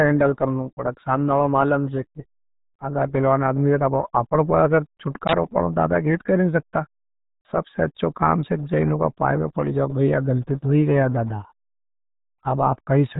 हेंडल करने हना पड़ा। कसान नवल मालन से कि आदा पिलवान आदमी है। तो अपने को अगर छुटकार हो पड़ा, दादा गिरित करने सकता, सबसे अच्छो काम से जैने को पाय में पड़ी जाओ। आप काई